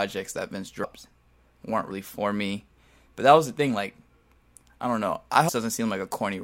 projects that Vince dropped weren't really for me. But that was the thing, like I don't know. I doesn't seem like a corny